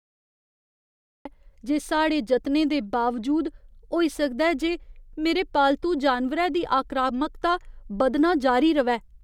ऐ जे साढ़े जतनें दे बावजूद, होई सकदा ऐ जे मेरे पालतू जानवरै दी आक्रामकता बधना जारी र'वै।